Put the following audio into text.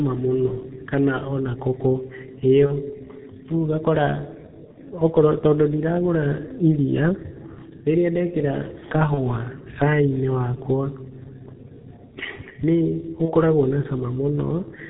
mũno, kana o na koko ĩyo. Rĩu ũgakora okorwo, tondũ ndiragũra iria, rĩrĩa ndekĩra kahũa cai-inĩ wakwa, nĩ ũkoragwo na cama mũno,